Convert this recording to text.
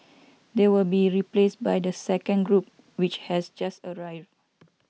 they will be replaced by the second group which has just arrived